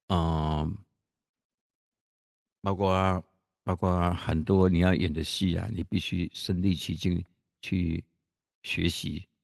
啊？嗯。包括包括很多你要演的戏啊，你必须身临其境去学习。